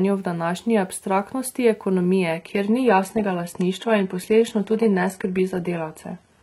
v današnji abstraktnosti ekonomije, kjer ni jasnega lastništva in posledično tudi ne skrbi za delavce.